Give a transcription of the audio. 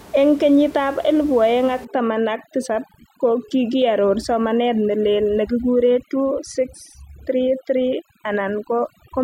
Eng kenyitab elebu oeng ak taman ak tisab ko kikioror somanet ne leel nekikuree 2-6-3-3 anan ko